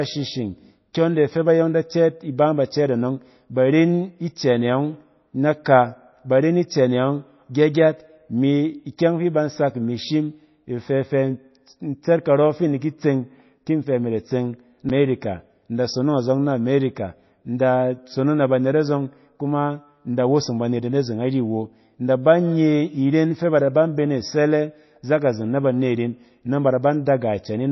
shishin kyɔn de bayɔng di cɛɛt iba yɔng ba cɛɛt anɔng baren kɛɛt e yɔng naka baren ken e yɔng gyagyat, ikyɛng fi ibang sak ba fɛ fɛ in tsɛt karɔ fi in di ki tseng ki in fɛ ini da tseng na amerika in da sonong azɔng na amerika, in da sonong ne banet azɔng na amenik, in da sonong ne banet azɔng, in da wosong banet yin azeng ari awa, in da bang nye iren fɛ ba dang bɛ ne a sete nɔng ba da bang daga kɛn